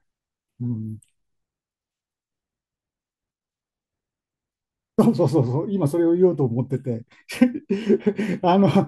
うんそうそうそうそう、今それを言おうと思ってて、あの、